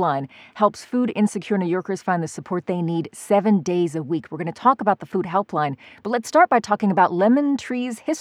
helps food insecure New Yorkers find the support they need seven days a week. We're going to talk about the Food Helpline, but let's start by talking about Lemon Tree's